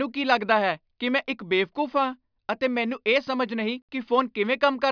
ਕੀ ਲੱਗਦਾ ਹੈ ਕਿ ਮੈਂ ਇੱਕ ਬੇਵਕੂਫ ਹਾਂ ਅਤੇ ਮੈਨੂੰ ਇਹ ਸਮਝ ਨਹੀਂ ਕਿ ਫੋਨ ਕਿਵੇਂ ਕੰਮ